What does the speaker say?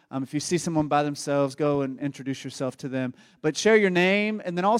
Um, if you see someone by themselves, go and introduce yourself to them. But share your name, and then also